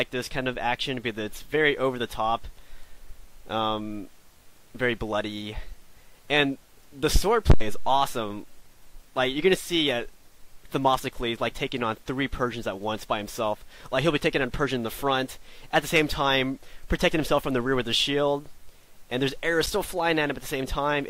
this kind of action because it's very over the top, um, very bloody, and the swordplay is awesome. Like you're gonna see a thematically like taking on three Persians at once by himself. Like he'll be taking on Persian in the front, at the same time protecting himself from the rear with the shield. And there's arrows still flying at him at the same time.